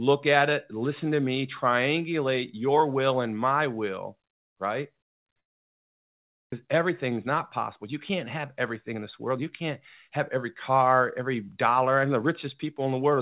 look at it, listen to me, triangulate your will and my will, right? Because everything's not possible. You can't have everything in this world. You can't have every car, every dollar. And the richest people in the world